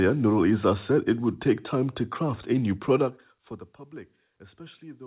Harian, Nurul Iza said it would take time to craft a new product for the public, especially